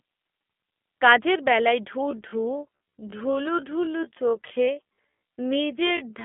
কাজের বেলায় ঢুঢু ঢুলুঢুলু চোখে নিজের